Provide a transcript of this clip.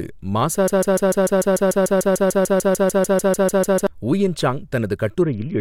Masar Hiuen Tsang தனது கட்டுரையில்